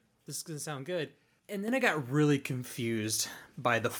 this is going to sound good. And then I got really confused by the